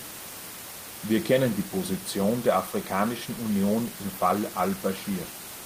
Wir kennen die Position der Afrikanischen Union im Fall al-Bashir.